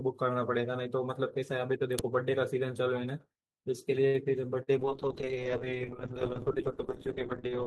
book करना पड़ेगा नहीं तो मतलब कैसा है अभी तो देखो बर्थडे का सीजन चल रहा है ना तो इसके लिए फिर बर्थडे बहुत होते हैं अभी मतलब छोटे छोटे बच्चों के बर्थडे हो